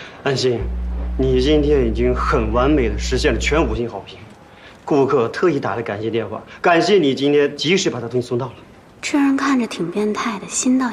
安心，你今天已经很完美的实现了全五星好评，顾客特意打了感谢电话，感谢你今天及时把他东西送到了。这人看着挺变态的，心倒